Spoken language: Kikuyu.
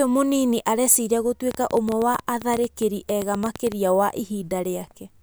mũnini areciria gũtuĩka ũmwe wa atharĩkĩri ega makĩria wa ihinda rĩake.